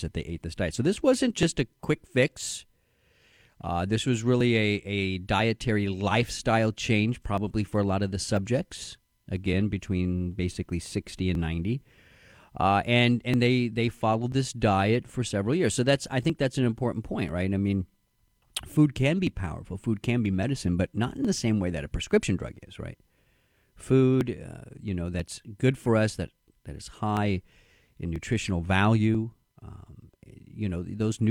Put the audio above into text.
that they ate this diet. So this wasn't just a quick fix uh, this was really a, a dietary lifestyle change, probably for a lot of the subjects, again, between basically 60 and 90. Uh, and and they, they followed this diet for several years. So that's I think that's an important point, right? I mean, food can be powerful, food can be medicine, but not in the same way that a prescription drug is, right? Food, uh, you know, that's good for us, that, that is high in nutritional value. Um, you know, those